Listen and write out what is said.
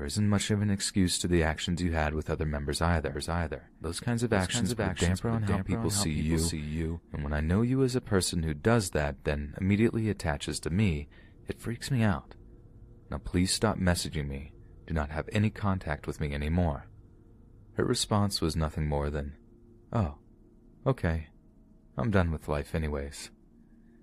isn't much of an excuse to the actions you had with other members either. Those kinds of actions put a damper on how people see you, and when I know you as a person who does that, then immediately attaches to me, it freaks me out. Now please stop messaging me. Do not have any contact with me anymore. Her response was nothing more than, Oh, okay. I'm done with life, anyways.